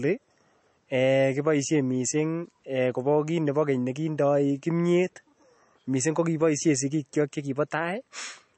olii eeh kiboishen mising kobo kiit nebo keny kondoi kimnyet mising ko kiboishen sikikyok chekibo taai